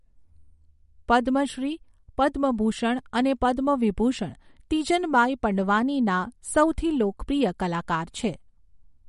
પદ્મશ્રી, પદ્મભૂષણ અને પદ્મવિભૂષણ તીજન બાઈ પંડવાનીના સૌથી લોકપ્રિય કલાકાર છે.